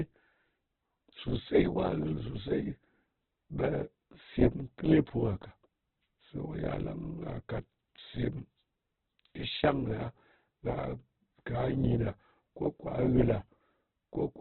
ka ghɨl susey, ɓe sem kɨ lepo gha ka. So kɨ yal ɗang gha kàt sem kɨ shang ngha, gha ka gha nyin na? Ko kwa ghɨla? Ko